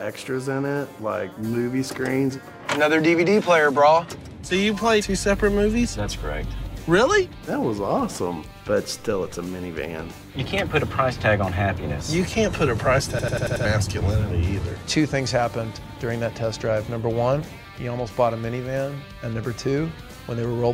extras in it, like movie screens. Another DVD player, bro. So you play two separate movies? That's correct. Really? That was awesome. But still, it's a minivan. You can't put a price tag on happiness. You can't put a price tag masculinity either. Two things happened during that test drive. Number one, he almost bought a minivan. And number two, when they were role